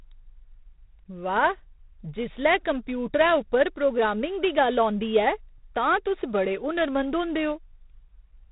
वाह्! जिसलै कंप्यूटरै उप्पर प्रोग्रामिंग दी गल्ल औंदी ऐ तां तुस बड़े हुनरमंद होंदे ओ।